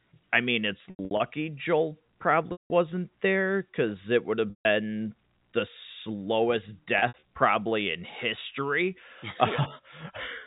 i mean it's lucky joel probably wasn't there because it would have been the slowest death probably in history uh,